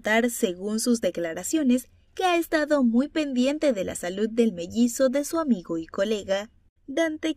notar, según sus declaraciones, que ha estado muy pendiente de la salud del mellizo de su amigo y colega. Dante,